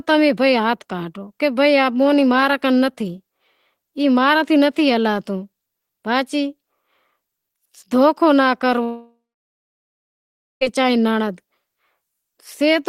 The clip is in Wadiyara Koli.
ماں را نتھی ہلاوتو باوی دوکھو ناں کرنوو چاں ننڑند سے تو